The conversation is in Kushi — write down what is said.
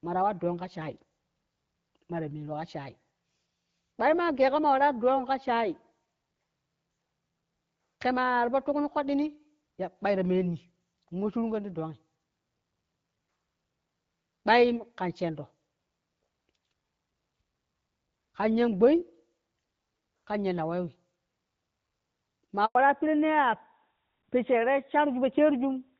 mara wat dong ka shai mara meru ka shai, ɓai ma geega ma wara dong ka shai ke maa tipo tuk ni koddini ya ɓai ta menni in woshurongon ti dongi ɓai kan shendo, kan yen gbai kan ye lawewi, maa wara pirenne poterei a shar tipo sherijuu